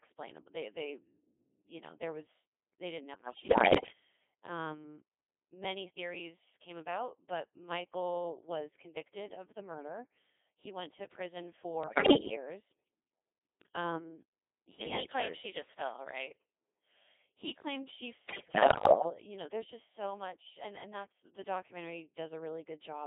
unexplainable. They, they, you know, there was they didn't know how she died. Um, many theories came about, but Michael was convicted of the murder. He went to prison for eight years. Um, he, entered, he claimed she just fell, right? he claimed she fell you know there's just so much and and that's the documentary does a really good job